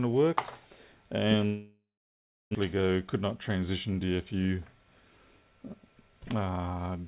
to work. And go, could not transition DFU. Ah,